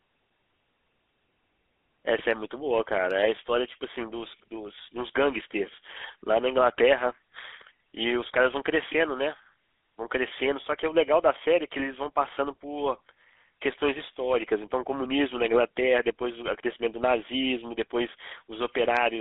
Essa é muito boa, cara. É a história, tipo assim, dos, dos, uns gangsters lá na Inglaterra. E os caras vão crescendo, né? Vão crescendo. Só que o legal da série é que eles vão passando por questões históricas. Então, o comunismo na Inglaterra, depois o crescimento do nazismo, depois os operários